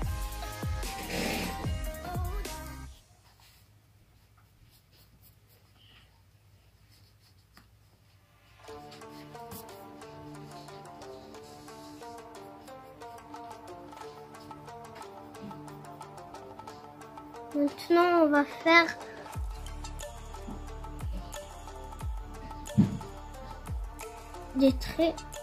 faire des traits.